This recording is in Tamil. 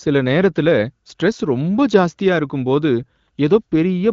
சில நேரத்துல ஸ்ட்ரெஸ் ரொம்ப ஜாஸ்தியா இருக்கும்போது, எதோ பெரிய